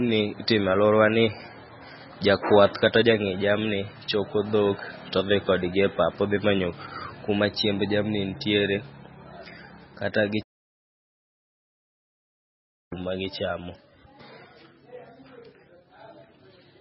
itime alwora wa ni jakwath kata jang'i jamni choko dhok todhi kodgi e pap odhi manyo kuma chiemb jamni nitiere. Kata gi, gima gichamo.